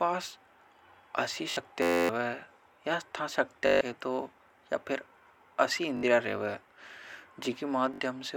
पास असी शक्तिया हुए या था शक्तिया के तो या फिर असी इंदिया रहे हुए जिकी माध्यम से